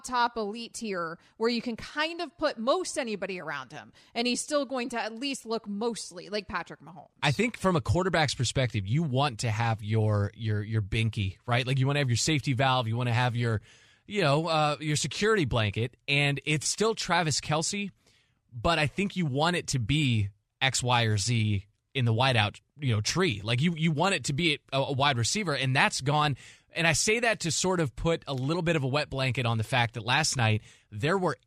top elite tier where you can kind of put most anybody around him, and he's still going to at least look mostly like Patrick Mahomes. I think from a quarterback's perspective, you want to have your your your binky, right? Like you want to have your safety valve, you want to have your you know uh, your security blanket, and it's still Travis Kelce, but I think you want it to be X, Y, or Z in the wideout you know tree. Like you you want it to be a, a wide receiver, and that's gone. And I say that to sort of put a little bit of a wet blanket on the fact that last night there were